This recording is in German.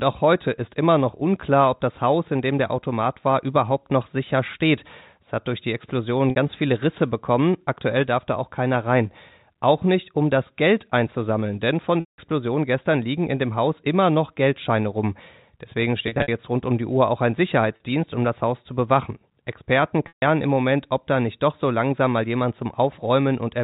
auch heute ist immer noch unklar, ob das Haus, in dem der Automat war, überhaupt noch sicher steht. Es hat durch die Explosion ganz viele Risse bekommen, aktuell darf da auch keiner rein. Auch nicht, um das Geld einzusammeln, denn von Explosion gestern liegen in dem Haus immer noch Geldscheine rum. Deswegen steht da jetzt rund um die Uhr auch ein Sicherheitsdienst, um das Haus zu bewachen. Experten klären im Moment, ob da nicht doch so langsam mal jemand zum Aufräumen und